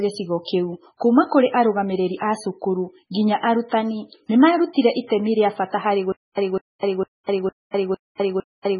gĩcigo kĩu, kuuma kũrĩ arũngamĩri a cukuru nginya arutani, nĩ maarutire itemi rĩa bata harĩ